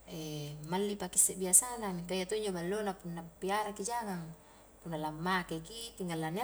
malli paki isse biasana mingka iya to injo ballona punna piaraki jangang, punna lammakeki tinggal lani